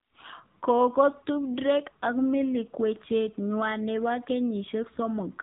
Kokotup Drake ak mikmill wechet nywaa nebo kenyisyek somok